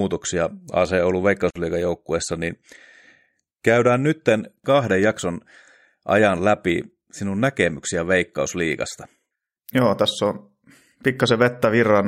muutoksia AC Oulun veikkausliikan joukkueessa, niin käydään nytten kahden jakson ajan läpi sinun näkemyksiä veikkausliikasta. Joo, tässä on pikkasen vettä virrannut